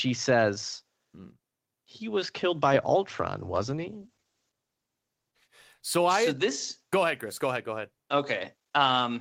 she says, hmm. He was killed by Ultron, wasn't he? So I. So this. Go ahead, Chris. Go ahead. Go ahead. Okay. Um,